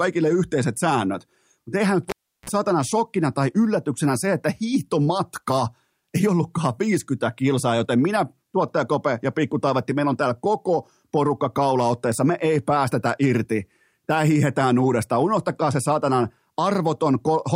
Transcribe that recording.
kaikille yhteiset säännöt. Mutta eihän nyt satana shokkina tai yllätyksenä se, että hiihtomatka ei ollutkaan 50 kilsaa, joten minä, tuottaja Kope ja Pikku Taivetti, meillä on täällä koko porukka kaulaotteessa, me ei päästetä irti. Tämä hiihetään uudestaan. Unohtakaa se saatanan arvoton